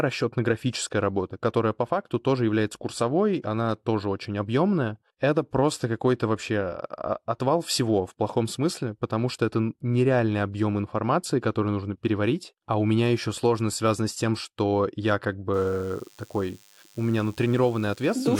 расчетно-графическая работа, которая по факту тоже является курсовой, она тоже очень объемная, это просто какой-то вообще а, отвал всего в плохом смысле, потому что это нереальный объем информации, который нужно переварить. А у меня еще сложно связано с тем, что я как бы такой у меня ну тренированная ответственность.